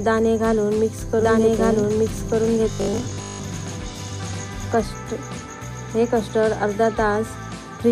दाणे घालून मिक्स करून घेते कस्ट हे कस्टर्ड अर्धा तास